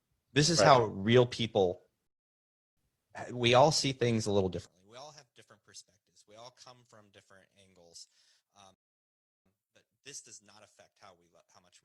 This is right. how real people, we all see things a little differently. We all have different perspectives. We all come from different angles. Um, but this does not affect how we, lo- how much